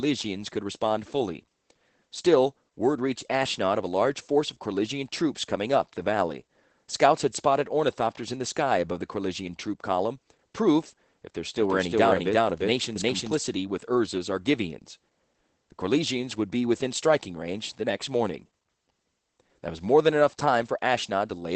Corlisians could respond fully. Still, word reached Ashnod of a large force of Corlisian troops coming up the valley. Scouts had spotted ornithopters in the sky above the Corlisian troop column, proof, if there still were any doubt of it, that the nation's complicity with Urza's Argivians. Corlesians would be within striking range the next morning. That was more than enough time for Ashnod to lay